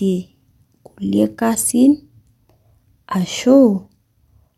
kulie kasin ashuu